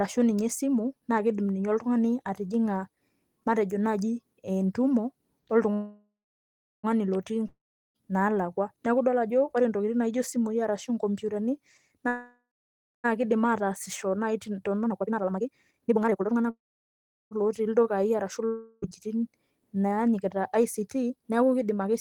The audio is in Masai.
arashu esimu naa kidim naji oltungani atijinga matejo naji entumo oltungani lotii nalakwa .Niaku idol ajo ore intokitin naijo isimui ashu inkomputani naa kidim ataasisho nai tonena kwapi natalamaki nibungare kuldo tunganaka lotii ildukai ashu iwuejitin naanyikita ict niaku kidim ake